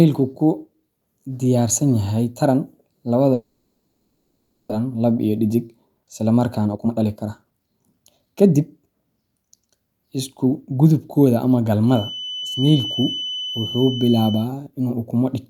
snail-ku diyaarsan yahay taran, labada karaan lab iyo dhedig isla markaana ukumo dhali kara. Ka dib isugudubkooda ama galmada, snail-ku wuxuu bilaabaa inuu ukumo dhigto